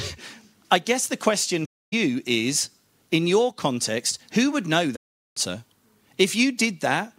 I guess the question you is in your context, who would know that answer? If you did that,